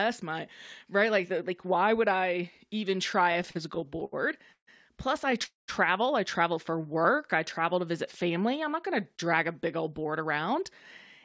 My right, like, the, like, why would I even try a physical board? Plus, I travel. I travel for work. I travel to visit family. I'm not going to drag a big old board around.